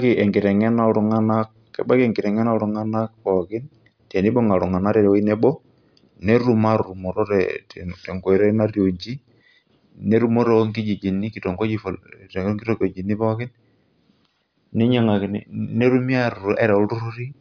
enkitengena ooltunganak pookin tenibunga iltunganak tewoji nebo netum atutumoto tenkoitoi natiu inji, netumo too nkijiji toonkitongojini pookin netumi aitau iltururi,